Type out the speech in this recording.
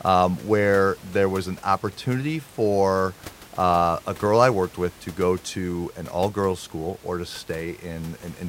um, where there was an opportunity for. Uh, a girl I worked with to go to an all girls school or to stay in an